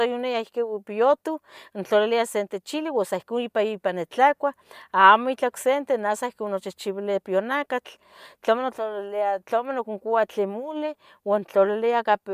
intzoyonia in poyoto intlalilia sente chili uo sa ihcon ipan nitlacua, amo itlah ocsente nah san ohcon inmochihchiuilia in pionacatl, tlamo intlalilia, tlamo noconcoua tlen mole uon tlalilia tlamo